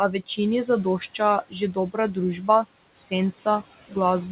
A večini zadošča že dobra družba, senca, glasba